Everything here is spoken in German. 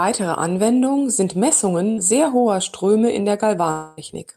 weitere Anwendung sind Messungen sehr hoher Ströme in der Galvanotechnik.